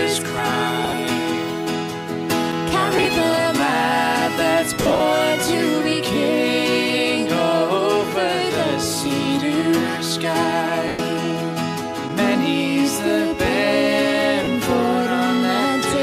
cry. Carry the lad that's born to be king.